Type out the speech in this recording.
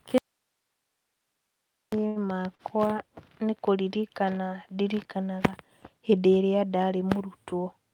kĩrĩa makwa nĩ kũririkana ndirikanaga hĩndĩ ĩrĩa ndarĩ mũrutwo,